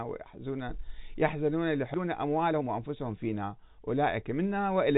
ويحزنون يحزنون لحزننا ويبذلون أموالهم وأنفسهم فينا أولئك منا